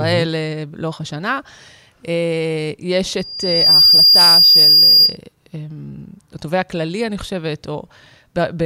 בישראל mm-hmm. לאורך השנה. אה, יש את אה, ההחלטה של אה, התובע הכללי, אני חושבת, או...